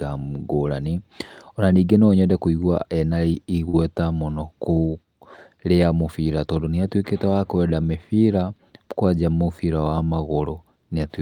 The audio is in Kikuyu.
ngũrani, ona ningĩ no nyende kũigua arĩ na igweta mũno kũu rĩa mũbira tondũ nĩ atuĩkĩte wa kwenda mũbira kwanja mũbira wa magũrũ nĩ